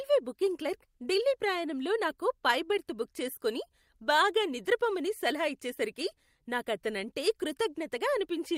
Booking clerk Delhi ప్రయాణంలో నాకు పై బెర్త్ బుక్ చేసుకుని, బాగా నిద్రపోమని సలహా ఇచ్చేసరికి నాకు అతనంటే కృతజ్ఞతగా అనిపించింది.